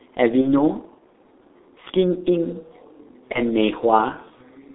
Aveeno Skin Inc and Mei Hua